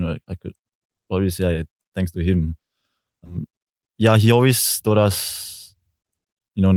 know, I, could probably say I, thanks to him. Um, yeah, he always told us, you know,